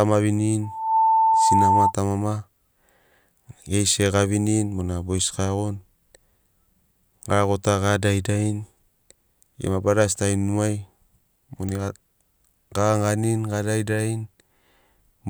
gama vinirini sinama tamama geri share ga vinirini monai bois ga iagoni garagota ga daridarini gema brdas tari numai monai ga gani ganini ga dardarini